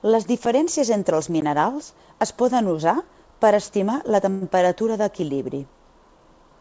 Les diferències entre els minerals es poden usar per estimar la temperatura d'equilibri.